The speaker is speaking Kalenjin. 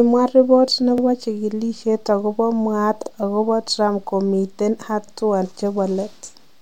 Kimwa ripot nebo chigilisiet agobo mwaat agobo Trump komiiten hatua chebo leet.